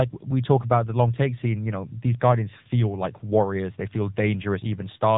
like we talk about the long take scene. You know, these Guardians feel like warriors; they feel dangerous. Even Star